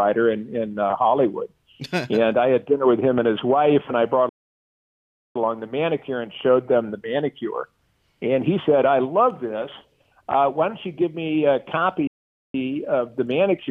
in in uh, Hollywood. and I had dinner with him and his wife, and I brought along the manicure and showed them the manicure and he said, I love this. Uh, why don't you give me a copy of the manicure?